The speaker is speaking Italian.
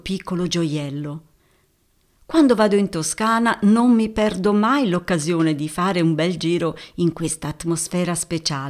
piccolo gioiello. Quando vado in Toscana non mi perdo mai l'occasione di fare un bel giro in questa atmosfera speciale.